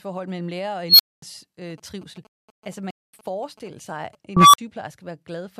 mellem lærer og elevers øh, trivsel. Altså, man forestille sig, at en sygeplejerske være glad for